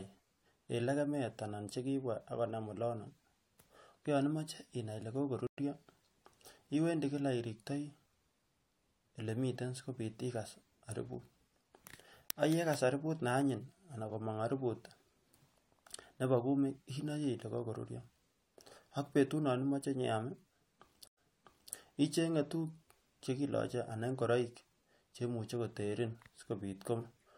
en lekemet anan chekibwaa akonam olon koyon imoche inai ile kokoruryo iwendii kila iriktoi olemiten asikobit ikas aruput, ak yekas oruput neanyin anan komong oruput nebo kumiik inoe ile kokoruryo ak betut non imoche iam ih ichenge tukuk chekiloche anan ko ingoroik cheimuche koterin asikobit